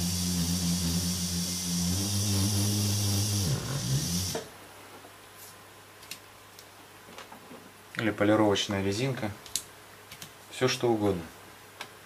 профили, полировочная резинка, все что угодно.